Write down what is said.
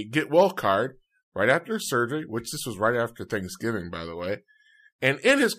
get well card right after surgery, which this was right after Thanksgiving, by the way. And in his